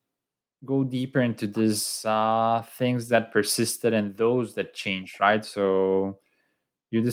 go deeper into these uh, things that persisted and those that changed, right? So you